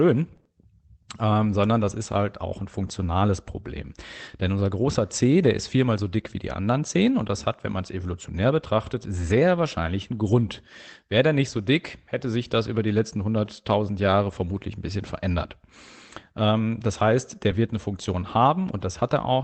schön ähm, sondern das ist halt auch ein funktionales Problem. Denn unser großer C, der ist viermal so dick wie die anderen Zehen und das hat, wenn man es evolutionär betrachtet, sehr wahrscheinlich einen Grund. Wäre der nicht so dick, hätte sich das über die letzten 100.000 Jahre vermutlich ein bisschen verändert. Ähm, das heißt, der wird eine Funktion haben und das hat er auch.